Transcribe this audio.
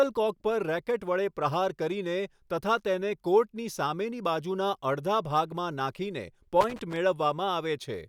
Shuttlecock પર racket વડે પ્રહાર કરીને તથા તેને કોર્ટની સામેની બાજુના અડધા ભાગમાં નાંખીને પોઈન્ટ મેળવવામાં આવે છે.